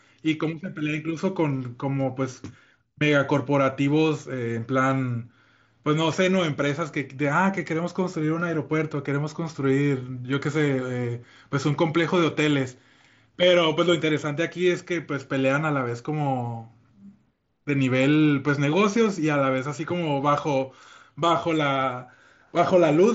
y cómo se pelea incluso con como pues megacorporativos eh, en plan... Pues no sé, no, empresas que, de, ah, que queremos construir un aeropuerto, queremos construir, yo qué sé, eh, pues un complejo de hoteles. Pero pues lo interesante aquí es que pues pelean a la vez como de nivel, pues negocios y a la vez así como bajo, bajo la, bajo la luz,